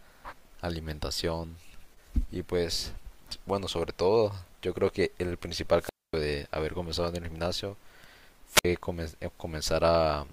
alimentación. Y pues, bueno, sobre todo, yo creo que el principal de haber comenzado en el gimnasio fue comen- eh, comenzar a